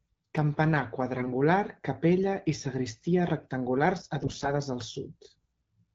Campanar quadrangular, capella i sagristia rectangulars adossades al sud.